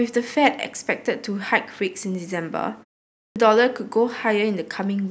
with the Fed expected to hike rates in December dollar could go higher in the coming